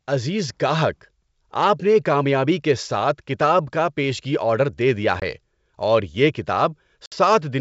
عزیز گاہک! آپ نے کامیابی کے ساتھ کتاب کا پیشگی آرڈر دے دیا ہے اور یہ کتاب سات